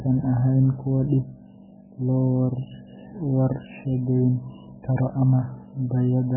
ahayn kuwo dib loo warshadeyn karo ama bay’ada